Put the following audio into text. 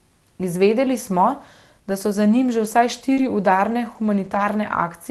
Izvedeli smo, da so za njim že vsaj štiri udarne humanitarne akcije